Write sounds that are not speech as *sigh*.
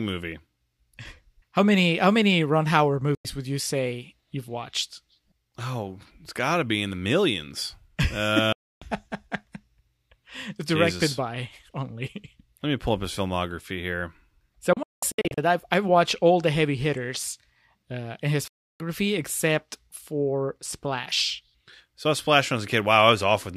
movie. How many how many Ron Howard movies would you say you've watched? Oh, it's got to be in the millions. Um, *laughs* Directed Jesus. by *laughs* only. Let me pull up his filmography here. So I want to say that I've I've watched all the heavy hitters uh, in his filmography except for Splash. Saw Splash when I was a kid. Wow, I was off with